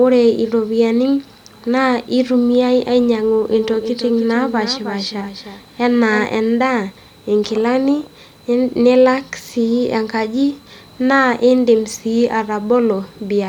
ore iropiyiani, na itumiai ainyang'u intokiting napashipasha, enaa endaa, inkilani, nilak si enkaji, na idim si atabolo